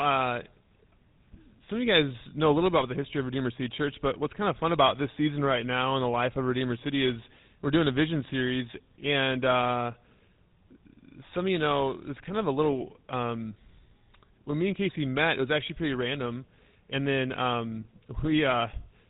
uh, some of you guys know a little about the history of Redeemer City Church, but what's kind of fun about this season right now in the life of Redeemer City is we're doing a vision series, and uh, some of you know it's kind of a little. Um, when me and Casey met, it was actually pretty random, and then um, we uh,